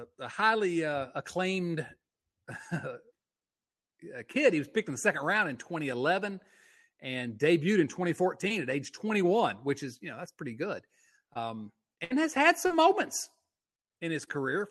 a, a highly uh, acclaimed uh, kid. He was picked in the second round in 2011 and debuted in 2014 at age 21, which is you know that's pretty good, um, and has had some moments in his career.